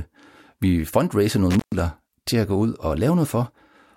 Vi fundraiser nogle midler til at gå ud og lave noget for.